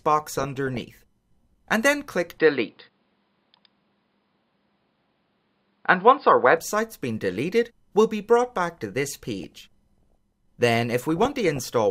box underneath. And then click Delete. And once our website's been deleted, we'll be brought back to this page. Then, if we want to install